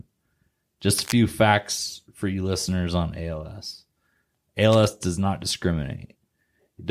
Just a few facts for you listeners on ALS. ALS does not discriminate. It